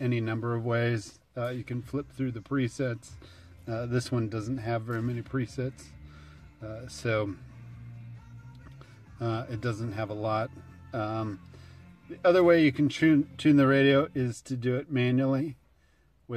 any number of ways. you can flip through the presets. this one doesn't have very many presets, so it doesn't have a lot. Um, the other way you can tune, tune the radio is to do it manually